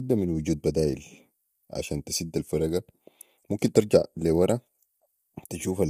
من وجود بدايل عشان تسد الفرقة ممكن ترجع لي وراء تشوف